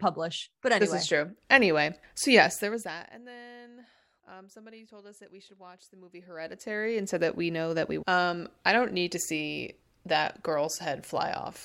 publish. But anyway, this is true. Anyway, so yes, there was that, and then um, somebody told us that we should watch the movie Hereditary, and said that we know that we Um, I don't need to see that girl's head fly off